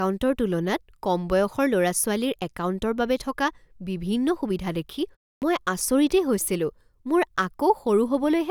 একাউণ্টৰ তুলনাত কম বয়সৰ ল'ৰা ছোৱালীৰ একাউণ্টৰ বাবে থকা বিভিন্ন সুবিধা দেখি মই আচৰিতেই হৈছিলোঁ। মোৰ আকৌ সৰু হ'বলৈহে